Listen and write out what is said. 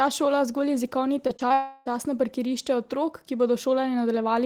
ta šola zgolj jezikovni tečaj, začasno parkirišče otrok, ki bodo šolanje nadaljevali